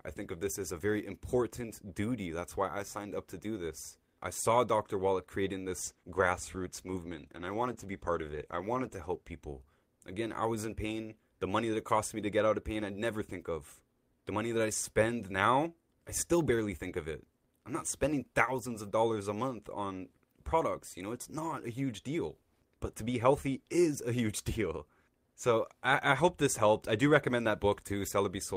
I think of this as a very important duty. That's why I signed up to do this. I saw Dr. Wallach creating this grassroots movement, and I wanted to be part of it. I wanted to help people. Again, I was in pain. The money that it cost me to get out of pain, I'd never think of. The money that I spend now, I still barely think of it. I'm not spending thousands of dollars a month on products, you know, it's not a huge deal. But to be healthy is a huge deal. So I, I, hope this helped. I do recommend that book to Sell or Be